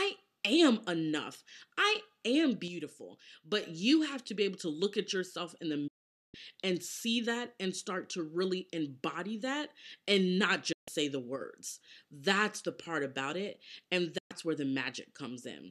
I am enough. I am beautiful, but you have to be able to look at yourself in the and see that and start to really embody that and not just say the words. That's the part about it. And that's where the magic comes in.